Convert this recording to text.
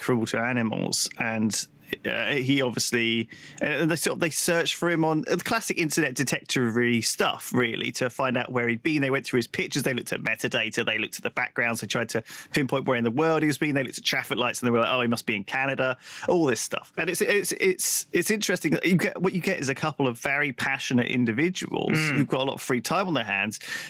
cruel to animals, and uh, he obviously and they sort of they searched for him on uh, the classic internet detective stuff really to find out where he'd been they went through his pictures they looked at metadata they looked at the backgrounds they tried to pinpoint where in the world he was being they looked at traffic lights and they were like oh he must be in canada all this stuff and it's it's it's it's interesting you get what you get is a couple of very passionate individuals mm. who've got a lot of free time on their hands